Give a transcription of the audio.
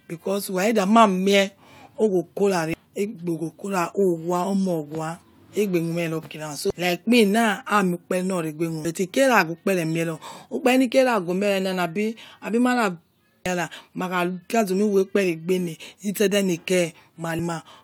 because ukhakeda maarie ogho korare egbe okora whowa omo owa egbemume rokira so uke me na amoikere nor regbenume but o igera guonukpere mie ror emi kieragemie rena na be abimakherafiaza aneyara makha fi azumin wekperi gbene isedemike mare ma